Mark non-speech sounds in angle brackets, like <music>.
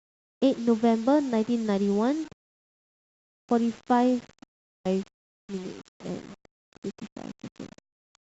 eight November nineteen ninety one forty five <hesitation> five minutes and fifty five seconds